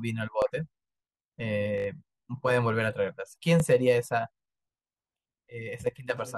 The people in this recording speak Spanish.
vino al bote, eh, pueden volver a traerlas. ¿Quién sería esa, eh, esa quinta persona?